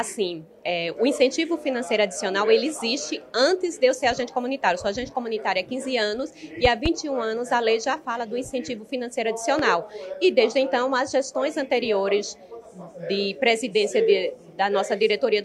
assim, é, o incentivo financeiro adicional, ele existe antes de eu ser agente comunitário. Eu sou agente comunitário há 15 anos e há 21 anos a lei já fala do incentivo financeiro adicional. E, desde então, as gestões anteriores de presidência de, da nossa diretoria